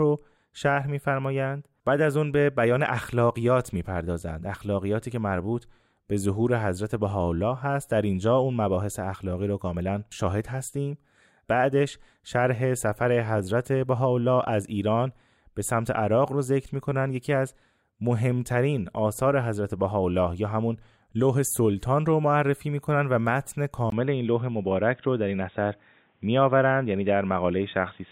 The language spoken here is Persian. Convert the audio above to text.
رو شرح میفرمایند بعد از اون به بیان اخلاقیات میپردازند اخلاقیاتی که مربوط به ظهور حضرت بهاءالله هست در اینجا اون مباحث اخلاقی رو کاملا شاهد هستیم بعدش شرح سفر حضرت بهاءالله از ایران به سمت عراق رو ذکر میکنن یکی از مهمترین آثار حضرت بهاءالله یا همون لوح سلطان رو معرفی میکنن و متن کامل این لوح مبارک رو در این اثر میآورند یعنی در مقاله شخصی